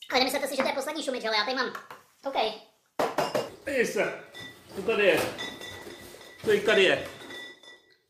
Ale nemyslete si, že to je poslední šumič, ale já tady mám... OK. Ej se. Co tady je? Co jich tady je?